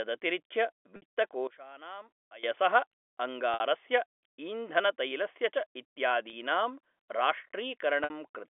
एतदतिरिच्य वित्तकोशानां अयसः, अङ्गारस्य, ईन्धनतैलस्य च इत्यादीनां राष्ट्रीकरणं